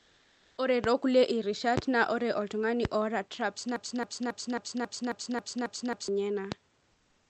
Ore tokulie rishat na ore oltungani oata TRAPS na enyana.